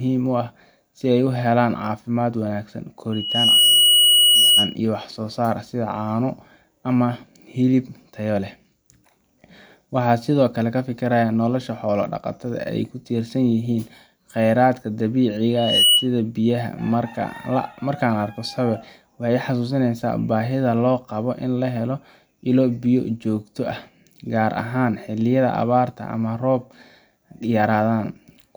muhiim ah si ay u helaan caafimaad wanaagsan, koritaan fiican, iyo wax-soo-saar sida caano ama hilib tayo leh. Waxaan sidoo kale ka fikirayaa sida nolosha xoolo-dhaqatada ay ugu tiirsan yihiin kheyraadka dabiiciga ah sida biyaha. Marka aan arko sawirkan, waxay i xasuusinaysaa baahida loo qabo in la helo ilo biyo joogto ah, gaar ahaan xilliyada abaarta ama roob yaraan,